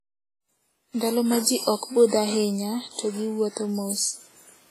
Ndalo ma ji ok budh ahinya, to giwuotho mos.